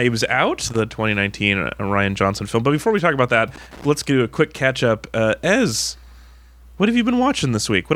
Knives Out, the 2019 uh, Rian Johnson film. But before we talk about that, let's do a quick catch up. Uh, Ez, what have you been watching this week? What